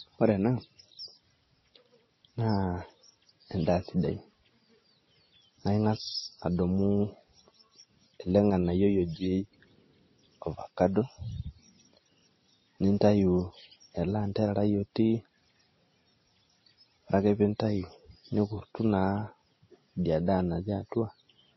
Ore ena naa endaa sidai naa ingas adumu ele nganayioi oji avocado, nintayu ele anterarai otii ore ake pintayu nikurtu naa idia daa natii atua